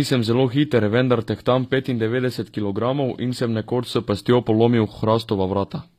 nisem zelo hiter, vendar tehtam petindevetdeset kilogramov in sem nekoč s pestjo polomil hrastova vrata.